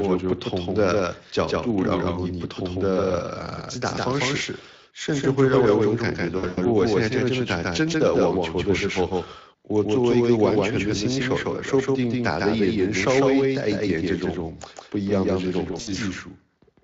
握就不同的角度，然后你不同的啊击打方式。甚至会让我有种感觉，对吧？如果我现在真的去打真的网球的时候，我作为一个完全的新手，对吧？说不定打的也能稍微带一点这种不一样的这种技术。